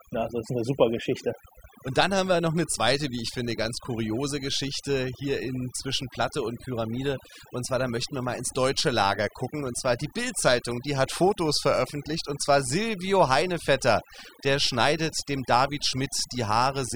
Also das ist eine super Geschichte. Und dann haben wir noch eine zweite, wie ich finde, ganz kuriose Geschichte hier in zwischen Platte und Pyramide. Und zwar, da möchten wir mal ins deutsche Lager gucken. Und zwar die Bild-Zeitung, die hat Fotos veröffentlicht. Und zwar Silvio Heinevetter. Der schneidet dem David Schmidt die Haare.